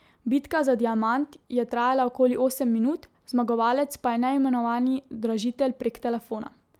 Bitka za diamant je trajala okoli osem minut, zmagovalec pa je neimenovani dražitelj prek telefona.